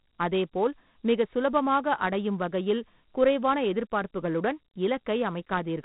அதேபோல், மிக சுலபமாக அடையும் வகையில் குறைவான எதிர்பார்ப்புகளுடன் இலக்கை அமைக்காதீர்கள்.